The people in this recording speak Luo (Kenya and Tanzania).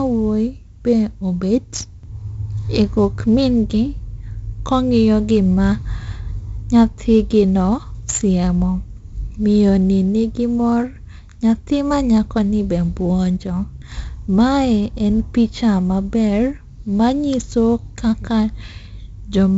mawuoyi be obet e gok min gi kong'iyo gima nyathigino siemo, miyoni nigi mor, nyathi manyakoni be buonjo. Mae en picha maber manyiso kaka